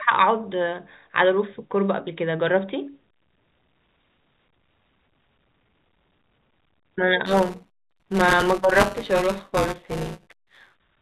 اقعد على روف في الكوربة قبل كده جربتي ما انا اه ما ما جربتش اروح خالص هناك